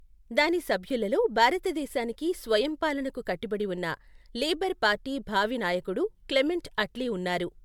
దాని సభ్యులలో భారతదేశానికి స్వయం పాలనకు కట్టుబడి ఉన్న, లేబర్ పార్టీ భావి నాయకుడు క్లెమెంట్ అట్లీ ఉన్నారు.